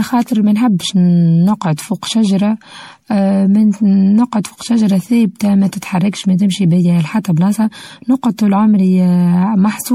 خاطر ما نحبش نقعد فوق شچرة آآ نقعد فوق شجرة ثابتة ما تتحركش ما تمشي بيا لحتى بلاصة، نقعد طول عمري آآ محصورة